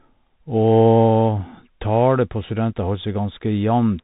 Og tallet på studenter holdt seg ganske jamt